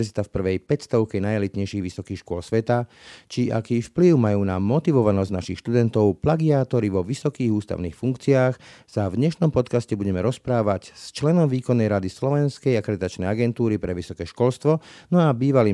univerzita v prvej 500 najelitnejších vysokých škôl sveta, či aký vplyv majú na motivovanosť našich študentov plagiátori vo vysokých ústavných funkciách, sa v dnešnom podcaste budeme rozprávať s členom výkonnej rady Slovenskej akreditačnej agentúry pre vysoké školstvo, no a bývalým